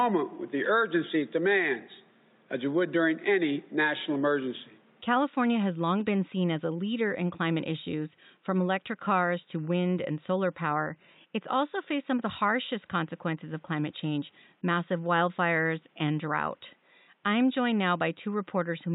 moment with the urgency it demands as you would during any national emergency. California has long been seen as a leader in climate issues, from electric cars to wind and solar power. It's also faced some of the harshest consequences of climate change massive wildfires and drought. I'm joined now by two reporters who